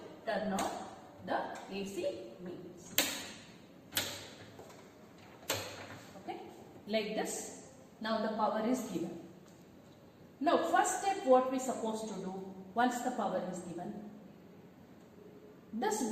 turn on the AC mains. Okay, like this. Now the power is given. Now first step what we supposed to do once the power is given. This